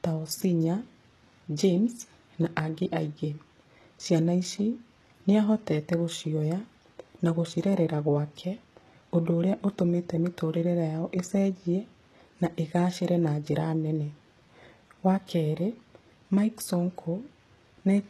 ta Osinya, James, na angĩ aingĩ. Ciana ici, nĩ ahotete gũcioya na gũcirerera gwake ũndũ urĩa ũtũmĩte mĩtũrĩre yao ĩcenjie na ĩgacĩre na njĩra nene. Wa kerĩ, Mike Sonko,